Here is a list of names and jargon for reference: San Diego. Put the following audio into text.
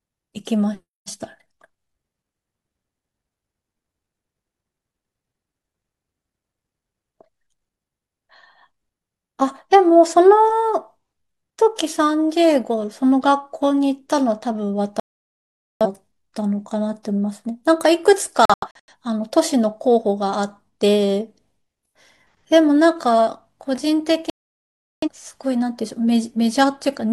いきましたね。あ、でもその時サンディエゴ、その学校に行ったのは多分私ったのかなって思いますね。なんかいくつか、あの、都市の候補があって、でもなんか、個人的すごいなんていうんでしょう、メジ、メジャーっていうか